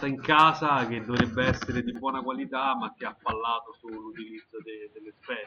in casa che dovrebbe essere di buona qualità, ma che ha fallato sull'utilizzo de- delle